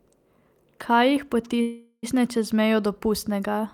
Kaj jih potisne čez mejo dopustnega?